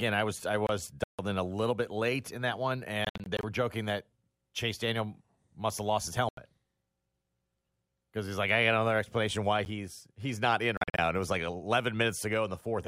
I was I was dialed in a little bit late in that one, and they were joking that Chase Daniel must have lost his helmet because he's like, I got another explanation why he's he's not in right now. And it was like 11 minutes to go in the fourth. They